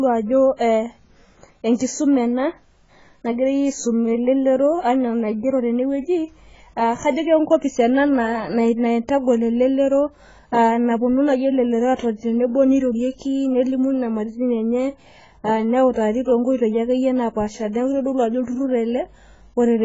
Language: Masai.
naa enkisuma ena nagirai aisum elelero , naa kajo kenkopis ena naitagol elelero kepuonu naaji elelero atoni tenebo nelimu nyamalitin enye nereti ,neeeku kitodolu ena ajo olturur oret